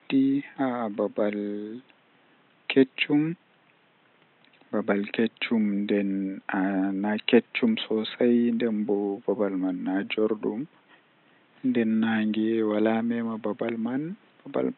alowadi haa babal buri maunugo ahosa bo kare ma perpetel a loowa haa boorooji woni haa sera perpetel man